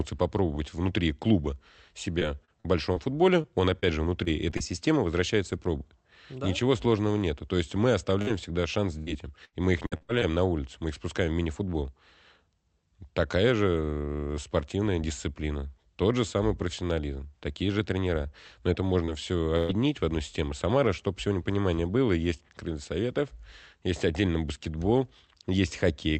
попробовать внутри клуба себя в большом футболе, он опять же внутри этой системы возвращается и пробует. Да? Ничего сложного нету. То есть мы оставляем всегда шанс детям. И мы их не отправляем на улицу, мы их спускаем в мини-футбол. Такая же э, спортивная дисциплина. Тот же самый профессионализм, такие же тренера. Но это можно все объединить в одну систему. Самара, чтобы сегодня понимание было, есть крылья советов, есть отдельно баскетбол, есть хоккей,